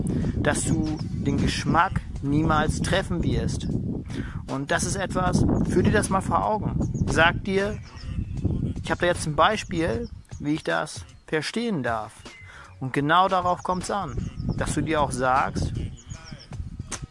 dass du den Geschmack niemals treffen wirst. Und das ist etwas, führ dir das mal vor Augen. Sag dir, ich habe da jetzt ein Beispiel, wie ich das verstehen darf. Und genau darauf kommt es an, dass du dir auch sagst,